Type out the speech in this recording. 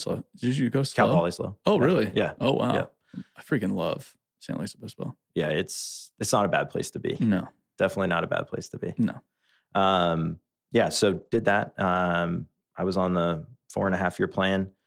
SLO? Did you go SLO? Cal Poly SLO. Oh, really? Yeah. Oh, wow. Yeah. I freaking love San Luis Obispo. Yeah, it's it's not a bad place to be. No, definitely not a bad place to be. No. Um, yeah. So did that. Um, I was on the four and a half year plan,